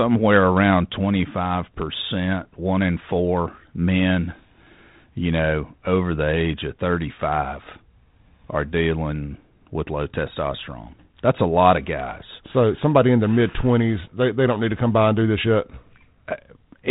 somewhere around 25%, one in four men, you know, over the age of 35 are dealing with low testosterone. That's a lot of guys. So somebody in their mid 20s, they, they don't need to come by and do this yet?